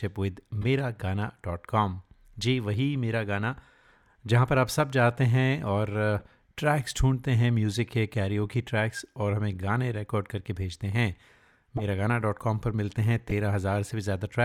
with मेरा Gaana dot com जी वही मेरा गाना जहाँ पर आप सब जाते हैं और ट्रैक्स uh, ढूंढते हैं म्यूज़िक के कैरियो की ट्रैक्स और हमें गाने रिकॉर्ड करके भेजते हैं मेरा गाना डॉट कॉम पर मिलते हैं तेरह हज़ार से भी ज़्यादा